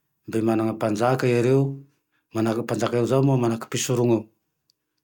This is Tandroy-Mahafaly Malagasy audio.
mbe mana mpanjaka ereo, manahaky mpanjaka zao, nanahaky mpisoroneo